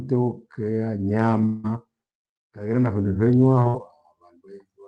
teokea, nyama ikaghira na phindo venywaho, aah! vandu veikoikorera